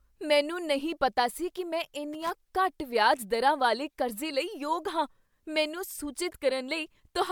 ਮੈਨੂੰ ਨਹੀਂ ਪਤਾ ਸੀ ਕੀ ਮੈਂ ਇੰਨੀਆਂ ਘੱਟ ਵਿਆਜ ਦਰਾਂ ਵਾਲੇ ਕਰਜ਼ੇ ਲਈ ਯੋਗ ਹਾਂ। ਮੈਨੂੰ ਸੂਚਿਤ ਕਰਨ ਲਈ